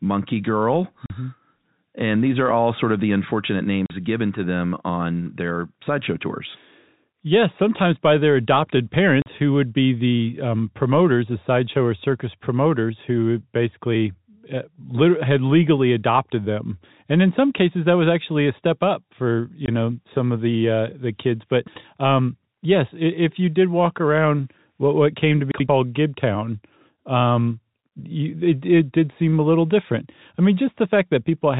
Monkey Girl. Mm-hmm. And these are all sort of the unfortunate names given to them on their sideshow tours. Yes, sometimes by their adopted parents, who would be the um, promoters, the sideshow or circus promoters, who basically uh, lit- had legally adopted them. And in some cases, that was actually a step up for you know some of the uh, the kids. But um, yes, if you did walk around what what came to be called Gibtown, um, you, it, it did seem a little different. I mean, just the fact that people